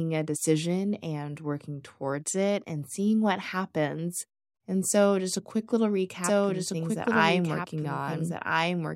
a decision and working towards it and seeing what happens and so, just a quick little recap of the things that I'm working on